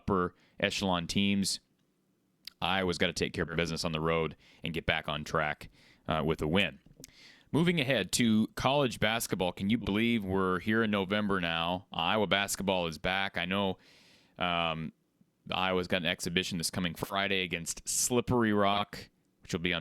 upper echelon teams. Iowa's got to take care of business on the road and get back on track uh, with a win. Moving ahead to college basketball, can you believe we're here in November now? Iowa basketball is back. I know um, Iowa's got an exhibition this coming Friday against Slippery Rock, which will be on